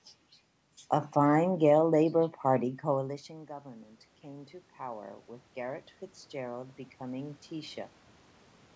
A Fine Gael-Labour Party coalition government came to power with Garret FitzGerald becoming Taoiseach.